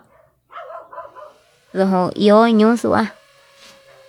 Ndojo iho ñuxua.